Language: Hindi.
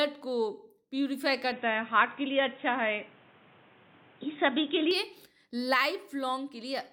को प्यूरिफाई करता है हार्ट के लिए अच्छा है ये सभी के लिए लाइफ लॉन्ग के लिए